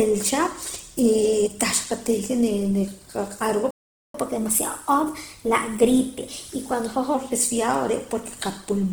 ilcha y tah cha qatihqa qaq'arwa demasiado ojm la gripe y cuando hoj resfriando re' cuando re' qapulmon